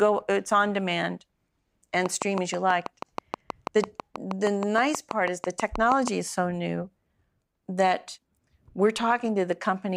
go it's on demand and stream as you like. The the nice part is the technology is so new that we're talking to the company